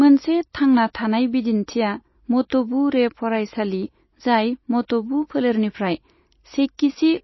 मोनसे थांना थानाय बिदिन्थिया मट'बु रे फरायसालि जाय मट'बु फोलेरनिफ्राय सेइकिचि